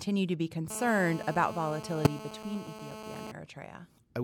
continue to be concerned about volatility between Ethiopia and Eritrea? I